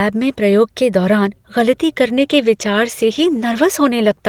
में प्रयोग के दौरान गलती करने के विचार से ही नर्वस होने लगता